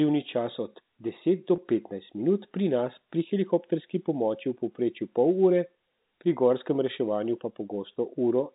odzivni čas od deset do petnajst minut, pri nas pri helikopterski pomoči v povprečju pol ure, pri gorskem reševanju pa pogosto uro